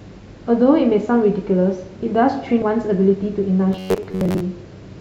although it may sound ridiculous it does train one's ability to enunciate clearly